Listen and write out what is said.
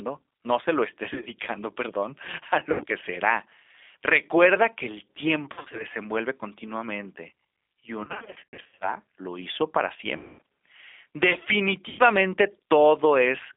no se lo estés dedicando, perdón, a que será. Recuerda que el tiempo se desenvuelve continuamente y una vez que se va, lo hizo para siempre. Definitivamente todo es